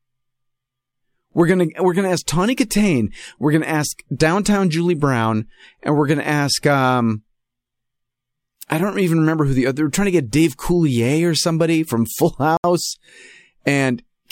We're going to we're going to ask Tawny Kitaen. We're going to ask Downtown Julie Brown and we're going to ask um I don't even remember who the other. They are trying to get Dave Coulier or somebody from Full House and